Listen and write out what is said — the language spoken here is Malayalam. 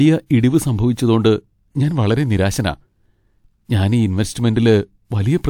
ഇടിവ് സംഭവിച്ചതോണ്ട് ഞാൻ വളരെ നിരാശനാ. ഞാൻ ഈ ഇൻവെസ്റ്റ്മെന്റില് വലിയ